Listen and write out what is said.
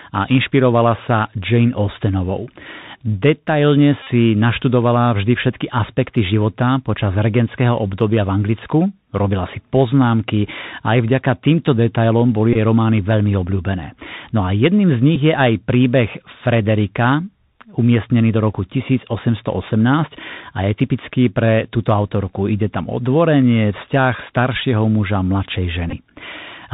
a inšpirovala sa Jane Austenovou. Detailne si naštudovala vždy všetky aspekty života počas regentského obdobia v Anglicku, robila si poznámky a aj vďaka týmto detailom boli jej romány veľmi obľúbené. No a jedným z nich je aj príbeh Frederika, umiestnený do roku 1818 a je typický pre túto autorku. Ide tam o dvorenie, vzťah staršieho muža mladšej ženy.